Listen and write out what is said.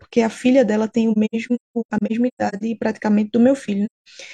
porque a filha dela tem o mesmo, a mesma idade praticamente do meu filho,